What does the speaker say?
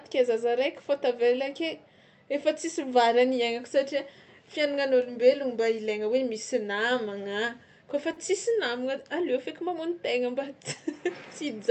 ke za za raiky fao tavela ake, efa tsisy varany ny iaignako satria fiaignanan'olombelona mba ilaigna hoe misy namagna, kaofa tsisy namagna aleo feky mamono tegna mba ts- tsy